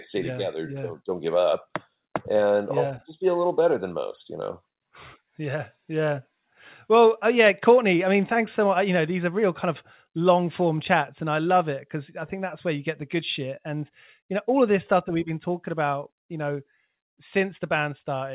yeah, together, yeah. Don't, don't give up, and yeah. also just be a little better than most. You know. Yeah, yeah. Well, uh, yeah, Courtney. I mean, thanks so much. You know, these are real kind of long form chats, and I love it because I think that's where you get the good shit. And you know, all of this stuff that we've been talking about, you know, since the band started,